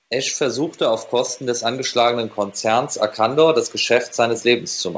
Esch versuchte, auf Kosten des angeschlagenen Konzerns Arcandor das „Geschäft seines Lebens“ zu